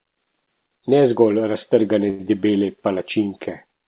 Ne zgolj raztrgane debele palačinke.